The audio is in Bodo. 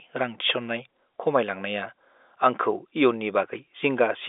रां-थिसननाय खमायलांनाया आंखौ इयुननि बागै जिंगा